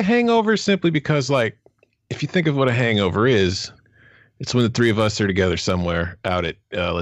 hangover simply because, like, if you think of what a hangover is, it's when the three of us are together somewhere out at, uh, let's